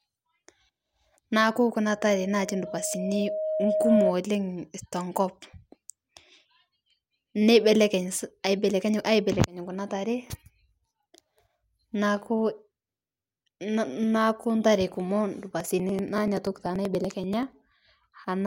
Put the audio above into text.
naaku kuna tare naji ndupasini kumo oleng' tenkop neibelekeny aibelekeny kuna taree naaku, naaku ntaree kumoo ndupasini naa inia toki taa naibelenya ana